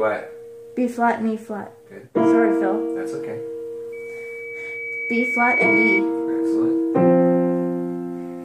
what? B flat and E flat. Good. Sorry, Phil. That's okay. B flat and E. Excellent.